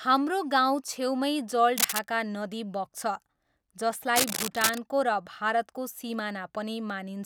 हाम्रो गाउँ छेउमै जलढाका नदी बग्छ जसलाई भुटानको र भारतको सिमाना पनि मानिन्छ।